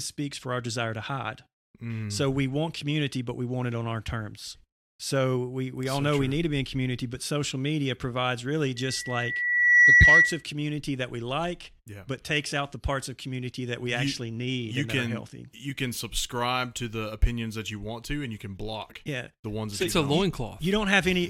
speaks for our desire to hide. Mm. So we want community, but we want it on our terms. So we, we all so know true. we need to be in community, but social media provides really just like the parts of community that we like, yeah. but takes out the parts of community that we you, actually need you can, healthy. You can subscribe to the opinions that you want to, and you can block yeah. the ones. That it's a loincloth. You don't have any. Yeah.